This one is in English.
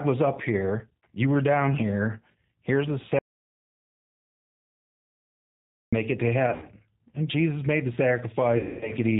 was up here, you were down here. Here's a set make it to heaven. And Jesus made the sacrifice it